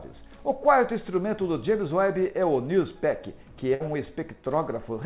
O quarto instrumento do James Webb é o NEWSPEC, que é um espectrógrafo